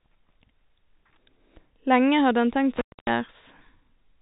Lenge hadde han tenkt jærs.